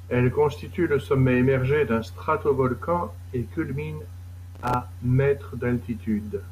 Elle constitue le sommet émergé d'un stratovolcan et culmine à mètres d'altitude.